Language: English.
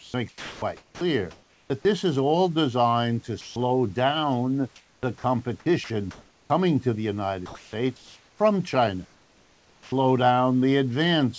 makes it quite clear, that this is all designed to slow down the competition coming to the United States from China, slow down the advance